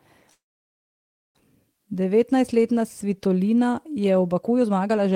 Devetnajstletna Svitolina je v Bakuju zmagala že lani, ko je osvojila svoj prvi